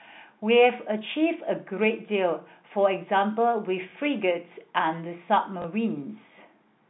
we have achieved a great deal for example with frigates and the submarines